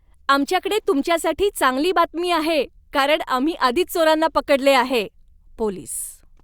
आमच्याकडे तुमच्यासाठी चांगली बातमी आहे, कारण आम्ही आधीच चोरांना पकडले आहे. पोलीस